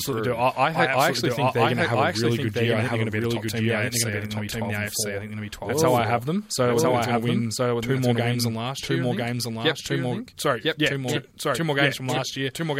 improve. I absolutely do. I I, I actually think they're going to have a really good year. I think they're going to be the top team in the AFC. I think they're going to be twelve and four. That's Whoa. how I have them. So I think that's going to win two more games than last year. I think. Yep, two more. Sorry, yeah, Two, two, more